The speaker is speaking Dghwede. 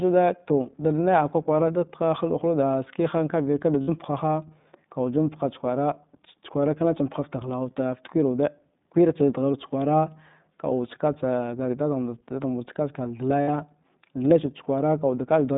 zu wuda da nda kwa kwara da na na ju nis a ski kavire ka wude ju mpagha, fte kwire deghwa to tse kwara wice da, kwire tse zadhari us ca digna dada thlaya thlya tsu wude kwara